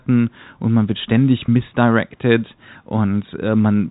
und man wird ständig misdirected und äh, man,